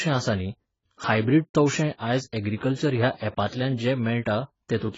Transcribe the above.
अशें आसा न्ही, हायब्रिड तवशें आज ऍग्रिकल्चर ह्या ऍपांतल्यान जें मेळटा, तेतूंतल्यान